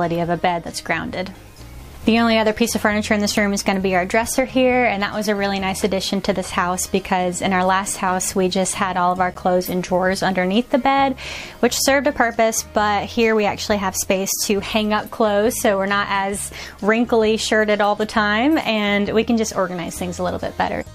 of a bed that's grounded the only other piece of furniture in this room is going to be our dresser here, and that was a really nice addition to this house because in our last house we just had all of our clothes in drawers underneath the bed, which served a purpose, but here we actually have space to hang up clothes so we're not as wrinkly shirted all the time and we can just organize things a little bit better.